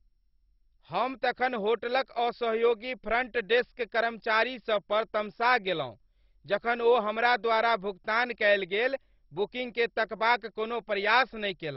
हम तखन होटलक असहयोगी फ्रन्ट डेस्क कर्मचारीसभ पर तमसा गेलहुँ जखन ओ हमरा द्वारा भुगतान कएल गेल बुकिंगके तकबा क कोनो प्रयास नहि